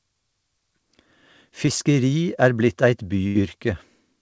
Fiskeri er blitt eit byyrke.